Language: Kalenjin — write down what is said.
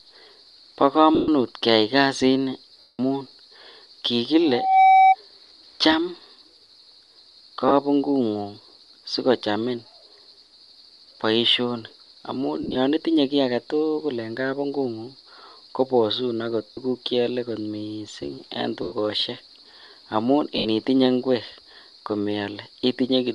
Bokomonut keyai kasini amun kikile chaam kabung'ung'ung sikochamin boishonik amun yoon itinye kii aketukul en kabung'ung'ung kobosun okot tukuk cheole akot mising en tukoshek amun initinye ing'wek komeole, itinye